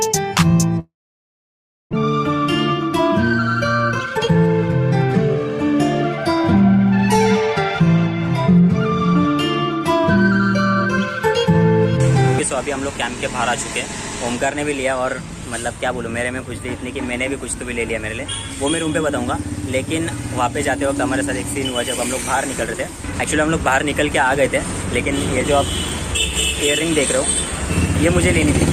अभी हम लोग कैंप के बाहर आ चुके हैं ओमकार ने भी लिया और मतलब क्या बोलूँ मेरे में खुश थी तो इतनी कि मैंने भी कुछ तो भी ले लिया मेरे लिए वो मैं रूम पे बताऊँगा लेकिन वहाँ पे जाते वक्त हमारे साथ एक सीन हुआ जब हम लोग बाहर निकल रहे थे एक्चुअली हम लोग बाहर निकल के आ गए थे लेकिन ये जो आप इयर देख रहे हो ये मुझे लेनी थी